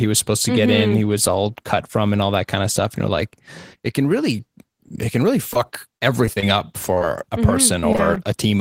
he was supposed to get mm-hmm. in he was all cut from and all that kind of stuff you know like it can really it can really fuck everything up for a mm-hmm. person mm-hmm, yeah. or a team